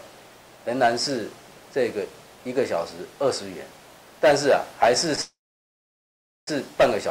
仍然是这个一个小时二十元，但是啊还是是半个小